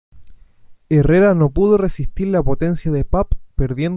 Herrera no pudo resistir la potencia de Papp perdiendo